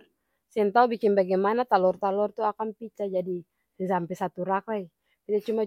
seng tau biking bagimana talor-talor tuh akang pica jadi seng sampe satu rak lai, beta cuma